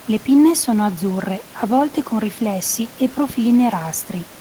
Le pinne sono azzurre, a volte con riflessi e profili nerastri.